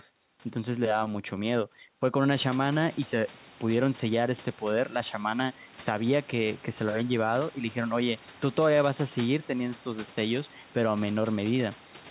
Entonces le daba mucho miedo. Fue con una chamana y se s- pudieron sellar este poder. La chamana sabía que, que se lo habían llevado y le dijeron, oye, tú todavía vas a seguir teniendo estos destellos, pero a menor medida.